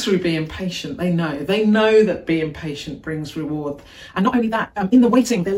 through being patient, they know. They know that being patient brings reward. And not only that, um, in the waiting, they're